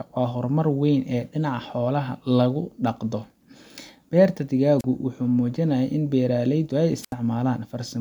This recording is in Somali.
horumar weyn oo dhinaca xoolaha lagu dhaqdo. beerta-digaagu wuxuu muujinayaa in beeraleydu ay isticmaalaan